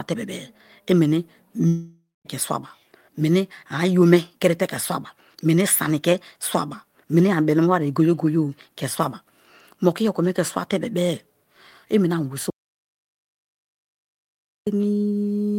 swate bebe-e i meni minji ke swaba meni ayo me kirite ke swaba meni sani̱ ke swaba meni ani belema werie goye-goye ke swaba. Moku i̱ okome ke swafamate bebe-e i meni ani̱ wenii